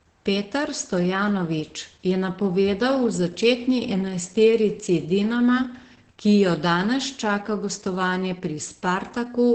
Petar Stojanović je napovedal v začetni enajsterici Dinama, ki jo danes čaka gostovanje pri Spartaku